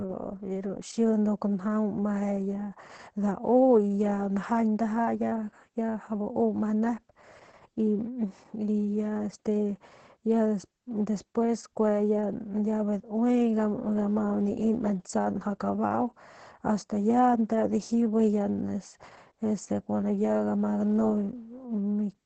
ru xii ya meje dau y ya najañ meje mjau bau y ya este y ya despues gama mjau me ntsaun mjau kabau ast ya nteu dajiu ya este bijiy ya gama anu biu mikie